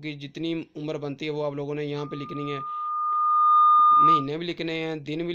کی جتنی عمر بنتی ہے وہ آپ لوگوں نے یہاں پہ لکھنی ہے مہینے بھی لکھنے ہیں دن بھی